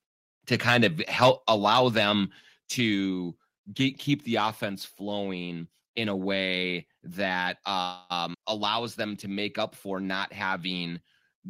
to kind of help allow them to get, keep the offense flowing in a way that um, allows them to make up for not having